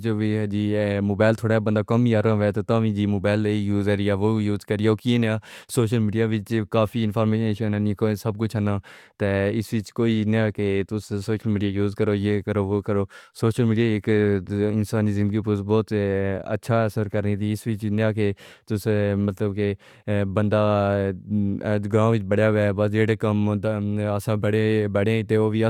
جو وی ہے جی، یہ ہے موبائل تھوڑا ہے۔ بندہ کم یاراں ہوئے تے تاں وجہ موبائل اے یوز کر یا، تے وہ یوز کریو کی نیا؟ سوشل میڈیا وچ کافی انفارمیشن نکو، سب کچھ ہے نا؟ تے اس وچ کوئی نیا کے تو تس سوشل میڈیا یوز کرو، یہ کرو وہ کرو۔ سوشل میڈیا ایک انسانی زندگی۔ بہت اچھا سر کرنے دی جنیا کے تس مطلب کہ بندہ۔ گاؤں وچ بڑے ہوئے، بس جڑے کم ہوندا ہے۔ اساں بڑے بڑے دیو،